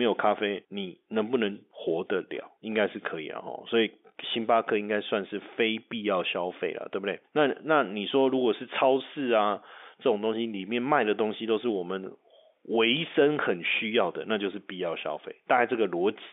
有咖啡，你能不能活得了？应该是可以啊，吼。所以星巴克应该算是非必要消费了，对不对？那那你说，如果是超市啊这种东西里面卖的东西都是我们维生很需要的，那就是必要消费。大概这个逻辑